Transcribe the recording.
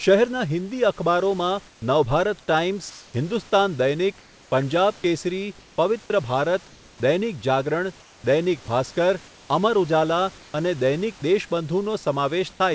શહેરના હિન્દી અખબારોમાં નવભારત ટાઈમ્સ, હિન્દુસ્તાન દૈનિક, પંજાબ કેસરી, પવિત્ર ભારત, દૈનિક જાગરણ, દૈનિક ભાસ્કર, અમર ઉજાલા અને દૈનિક દેશબંધુનો સમાવેશ થાય